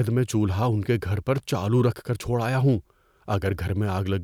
میں چولہا ان کے گھر پر چالو رکھ کر چھوڑ آیا یوں۔ اگر گھر میں آگ لگ